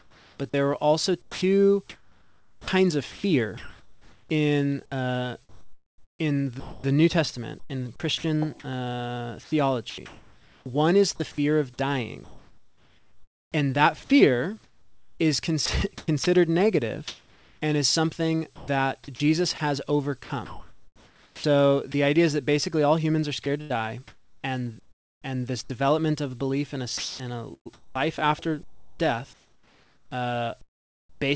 But there were also two kinds of fear in uh, in the New Testament, in Christian uh, theology. One is the fear of dying, and that fear is considered negative and is something that Jesus has overcome. So the idea is that basically all humans are scared to die, and and this development of belief in a, in a life after death, uh, based